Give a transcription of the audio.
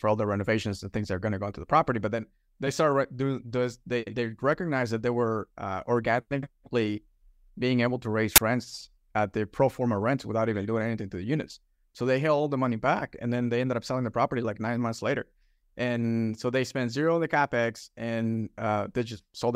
for all the renovations and things that are going to go into the property. But then they start re- do does they they recognize that they were uh, organically being able to raise rents at the pro forma rents without even doing anything to the units. So they held all the money back, and then they ended up selling the property like nine months later. And so they spent zero on the capex, and uh, they just sold